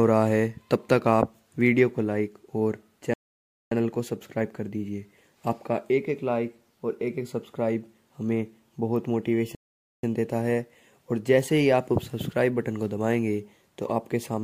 हो रहा है तब तक आप वीडियो को लाइक और चैनल को सब्सक्राइब कर दीजिए आपका एक एक लाइक और एक एक सब्सक्राइब हमें बहुत मोटिवेशन देता है और जैसे ही आप सब्सक्राइब बटन को दबाएंगे तो आपके सामने